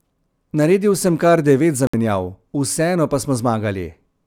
Naredil sem kar devet zamenjav, vseeno pa smo zmagali.